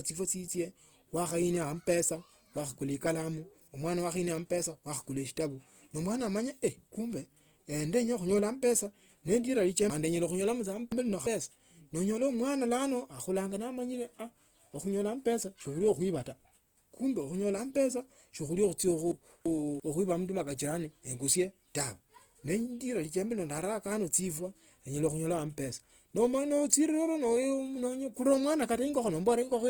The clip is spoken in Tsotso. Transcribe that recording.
chifwa chichye wakhaniako amapesa yakhakula eshitabu ne omwana amanye kumbe ndenyile khunyola amapesa nendila lijembe lino khano nyala khunyolamwo amapesa. Nonyola mwana akhula bulano one amanyile khunyula amapesa si khuli khuiba taa kumbe khunyola amapesa si khuli khuchia khuiba amatuma ka jirani taa engusie tawe nendula lijembe lino ndaraka ano chifwa niyala khuonyolana amapesa onyola omwana achirire anyone nokusira omwana ingokho nomubola ingokho